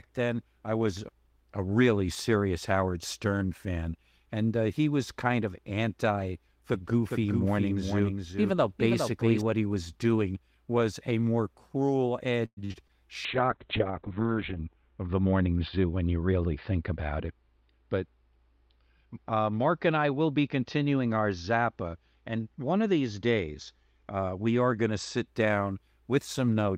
then I was a really serious Howard Stern fan and uh, he was kind of anti the goofy morning zoo even though basically what he was doing was a more cruel edged shock jock version of the morning zoo when you really think about it. But uh, Mark and I will be continuing our Zappa, and one of these days uh, we are going to sit down with some notes